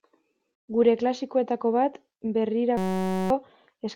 Gure klasikoetako bat berrirakurtzeko